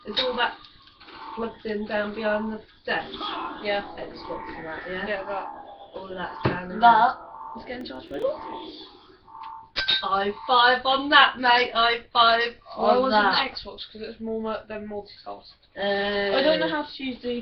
Is all that plugged in down behind the desk? Yeah. Xbox and that, yeah? Yeah, that. All of that's down there. That is getting charged with it. I five on that, mate. I five oh, on I was on Xbox because it's more than multitask. Uh, I don't know how to use the